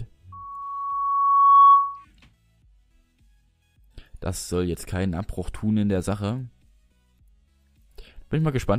Das soll jetzt keinen Abbruch tun in der Sache. Bin ich mal gespannt,